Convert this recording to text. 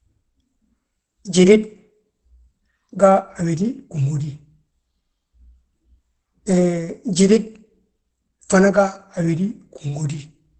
jidid ga a wédi ginhódi, hee njidid fana ga a wédi ginhódi,